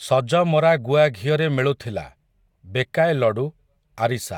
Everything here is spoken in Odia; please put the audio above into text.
ସଜମରା ଗୁଆଘିଅରେ ମିଳୁଥିଲା, ବେକାଏ ଲଡ଼ୁ, ଆରିଷା।